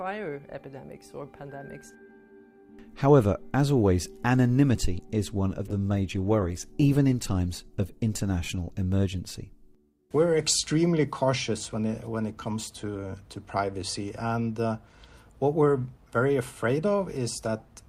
prior epidemics or pandemics. However, as always, anonymity is one of the major worries, even in times of international emergency. We're extremely cautious when it, when it comes to, to privacy. And uh, what we're very afraid of is that